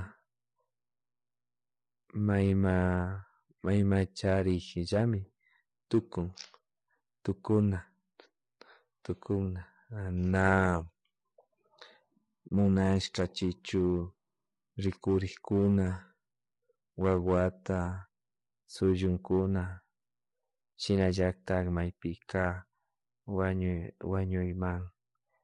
mayma mayma charikllami tukun tunana munashka chichu rikurikuna wawata sullunkuna shinallatik maypi wañuy wañuyman